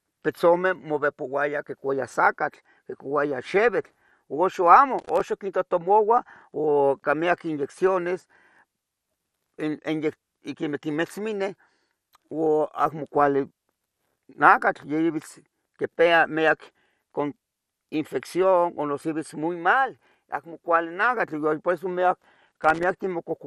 petzomeh movehpouayah quicuayah sacatl quicuayah xevetl uxon amo uxan quintohtomauah ica miyic inyecciones, quinmetzmineh uo acmo cuale nacatl ya yavitz quipia miyac infección noso ivitz muy mal acmo cuali nacatl por eso miyac timocohcocouah